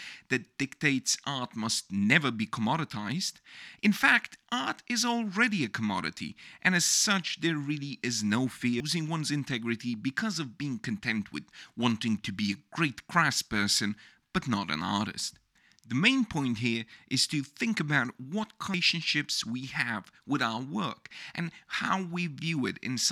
that dictates art must never be commoditized. In fact, art is already a commodity, and as such, there really is no fear losing one's integrity because of being content with wanting to be a great craftsperson but not an artist. The main point here is to think about what kind relationships we have with our work and how we view it inside